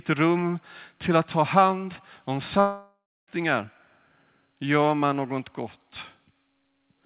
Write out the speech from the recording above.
rum till att ta hand om sargade flyktingar gör man något gott.